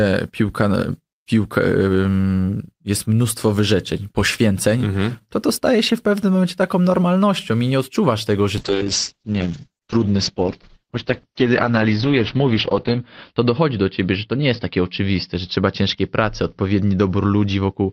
że piłka, piłka jest mnóstwo wyrzeczeń, poświęceń, mhm. to to staje się w pewnym momencie taką normalnością i nie odczuwasz tego, że to jest, nie wiem, trudny sport. Choć tak, kiedy analizujesz, mówisz o tym, to dochodzi do ciebie, że to nie jest takie oczywiste, że trzeba ciężkiej pracy, odpowiedni dobór ludzi wokół,